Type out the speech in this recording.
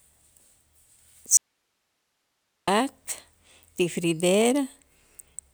p'ak ti fridera